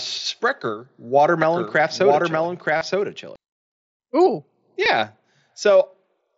watermelon craft soda Chille. Ooh, yeah. So